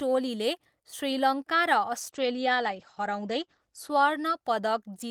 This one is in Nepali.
टोलीले श्रीलङ्का र अस्ट्रेलियालाई हराउँदै स्वर्ण पदक